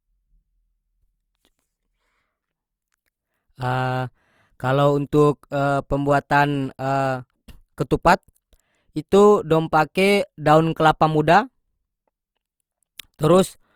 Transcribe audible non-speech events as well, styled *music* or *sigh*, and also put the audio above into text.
*hesitation* *hesitation* kalau untuk *hesitation* pembuatan *hesitation* ketupat itu dong pake daun klapa muda turus